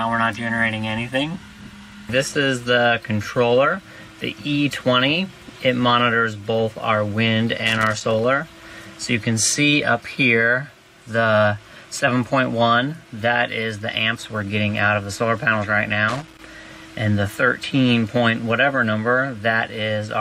we're not generating anything. This is the controller the E20, it monitors both our wind and our solar. So you can see up here the 7.1, that is the amps we're getting out of the solar panels right now. And the 13 point whatever number, that is